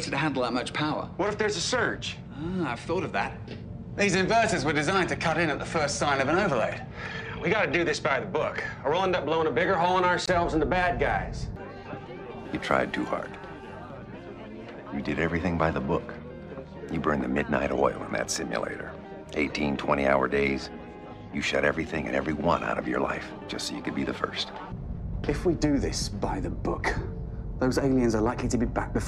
to handle that much power. What if there's a surge? Ah, I've thought of that. These inverters were designed to cut in at the first sign of an overload. We gotta do this by the book, or we'll end up blowing a bigger hole in ourselves and the bad guys. You tried too hard. You did everything by the book. You burned the midnight oil in that simulator. 18, 20 hour days. You shut everything and everyone out of your life just so you could be the first. If we do this by the book, those aliens are likely to be back before